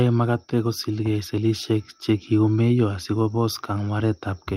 Yoe magate kosilkei sellishek che kikomeyo asikobos kangwaretab kei